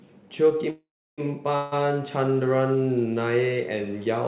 Cheo Kim Ban Chandran Nair and Yao